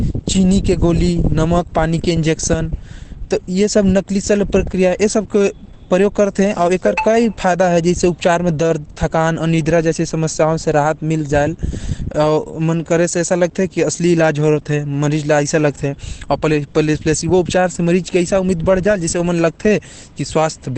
चीनी गोली खवा के अउ पानी के इंजेक्शन लगा के मरीज के सेहतमंद बना